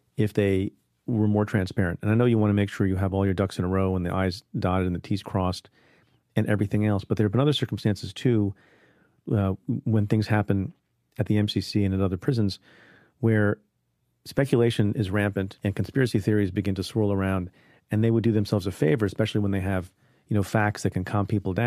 if they were more transparent. And I know you want to make sure you have all your ducks in a row and the I's dotted and the T's crossed and everything else. But there have been other circumstances too uh, when things happen at the MCC and at other prisons where speculation is rampant and conspiracy theories begin to swirl around. And they would do themselves a favor, especially when they have you know, facts that can calm people